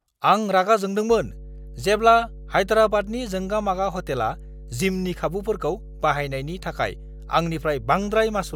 आं रागा जोंदोंमोन जेब्ला हायदेराबादनि जोंगा-मागा ह'टेला जिमनि खाबुफोरखौ बाहायनायनि थाखाय आंनिफ्राय बांद्राय मासुल